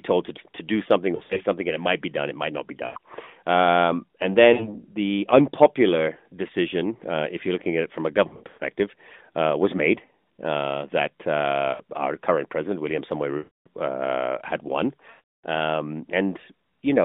told to to do something or say something, and it might be done, it might not be done. Um, and then the unpopular decision, uh, if you're looking at it from a government perspective, uh, was made uh, that uh, our current president, William Samoei Ruto, uh, had won. Um, and, you know,